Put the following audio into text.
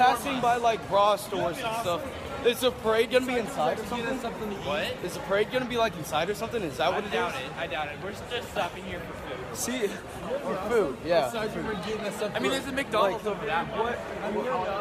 passing by like bra stores and stuff. Is the parade gonna be inside or something? What? Is the parade gonna be like inside or something? Is that what I doubt it. I doubt it. We're just stopping here for food. See, for food, yeah. I mean, there's a McDonald's like, over that. What?